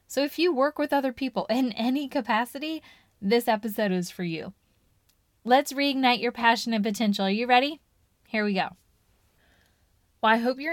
So, if you work with other people in any capacity, this episode is for you. Let's reignite your passion and potential. Are you ready? Here we go. Well, I hope you're